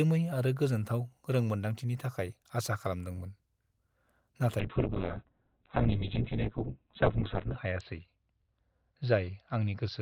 दिदोमै आरो गोजोनथाव रोंमोनदांथिनि थाखाय आसा खालामदोंमोन, नाथाय फोरबोआ आंनि मिजिंथिनायखौ जाफुंसारनो हायासै, जाय आंनि